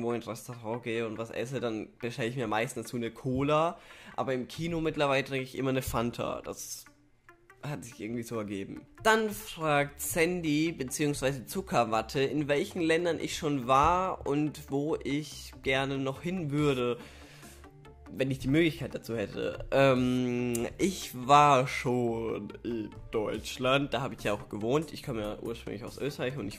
in ein Restaurant gehe und was esse, dann bestelle ich mir meistens so eine Cola. Aber im Kino mittlerweile trinke ich immer eine Fanta. Das hat sich irgendwie so ergeben. Dann fragt Sandy bzw. Zuckerwatte, in welchen Ländern ich schon war und wo ich gerne noch hin würde, wenn ich die Möglichkeit dazu hätte. Ähm, ich war schon in Deutschland, da habe ich ja auch gewohnt. Ich komme ja ursprünglich aus Österreich und ich